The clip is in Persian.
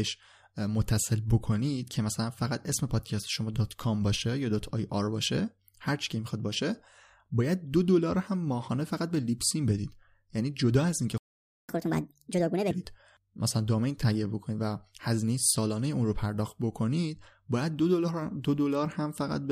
بهش متصل بکنید که مثلا فقط اسم پادکست شما دات کام باشه یا دات آی آر باشه هر چی که میخواد باشه باید دو دلار هم ماهانه فقط به لیپسین بدید یعنی جدا از اینکه خودتون باید جداگونه برید مثلا دامین تهیه بکنید و هزینه سالانه اون رو پرداخت بکنید باید دو دلار دو دلار هم فقط